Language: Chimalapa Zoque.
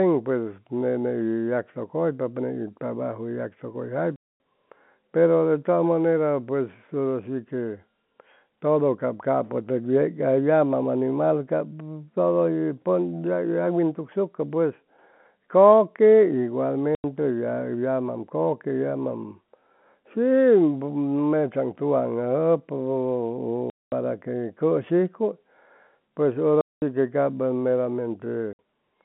pues nete ney yagtʉcʉypa ni trabaju yagtʉcʉyjaypa pero de todas maneras pues hora si que todo cap capʉ tʉgyei aj yamam animal todo pʉn yagwintugsucʉ pues kʉque igualmente ya yeg yamam kʉque yamam shi mecaŋ tugaŋajʉpʉ ʉ para que cʉshijcu pues hora shi que cap meramente